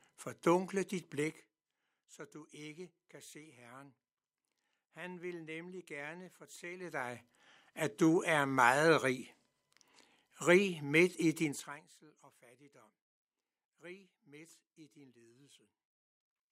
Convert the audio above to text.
fordunkle dit blik, så du ikke kan se Herren. Han vil nemlig gerne fortælle dig, at du er meget rig. Rig midt i din trængsel og fattigdom. Rig midt i din ledelse.